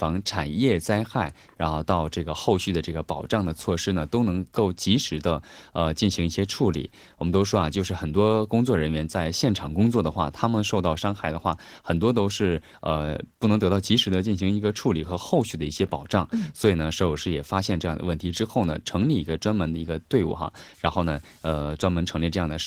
防产业灾害，然后到这个后续的这个保障的措施呢，都能够及时的呃进行一些处理。我们都说啊，就是很多工作人员在现场工作的话，他们受到伤害的话，很多都是呃不能得到及时的进行一个处理和后续的一些保障。所以呢，寿师也发现这样的问题之后呢，成。一个专门的一个队伍哈，然后呢，呃，专门成立这样的